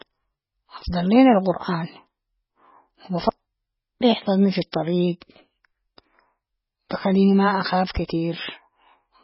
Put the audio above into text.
أفضل لينا القرآن، و بفض يحفظني في الطريق، بيخليني ما أخاف كتير،